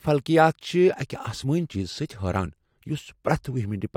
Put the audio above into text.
فلکیات چھ اکہ اسمٲنۍ چیٖزٕ سۭتۍ حٲران یُس پرٛٮ۪تھ وُہہہِ منٹہ